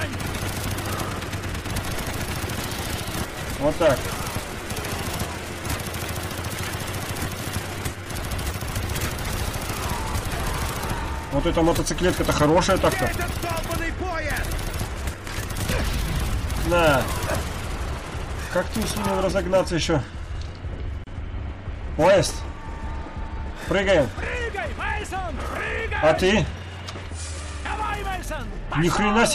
Вот так. Вот эта мотоциклетка-то хорошая так-то. На. Как ты сумел разогнаться еще? Поезд. Прыгаем. Прыгай, Майсон, прыгай. А ты? Давай, Майсон, Ни хрена